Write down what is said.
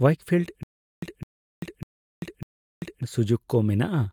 Weikfield ᱥᱩᱡᱩᱠ ᱠᱚ ᱢᱮᱱᱟᱜᱼᱟ